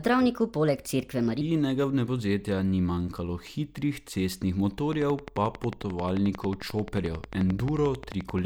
travniku poleg cerkve Marijinega vnebovzetja ni manjkalo hitrih cestnih motorjev pa potovalnikov, čoperjev, endur,